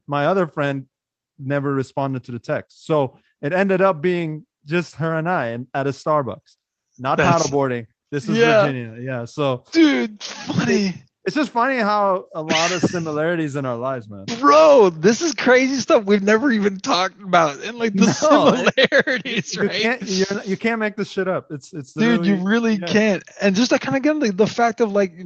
my other friend never responded to the text, so it ended up being just her and I and at a Starbucks, not That's, paddleboarding. This is yeah. Virginia. Yeah. So, dude, funny. It's just funny how a lot of similarities in our lives, man. Bro, this is crazy stuff we've never even talked about, and like the no, similarities, you, you right? Can't, you're, you can not make this shit up. It's it's dude, you really yeah. can't. And just I kind of get the, the fact of like you